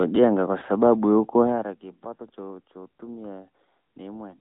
yoojenga, kwasababu yakuhera kipato cho- chootumia niemvenee.